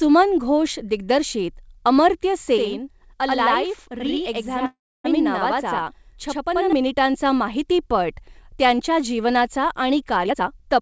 सुमन घोष दिग्दर्शित 'Amartya Sen a life re examined' नावाचा छपन्न मिनिटांचा माहितीपट त्यांच्या जीवनाचा आणि कार्याचा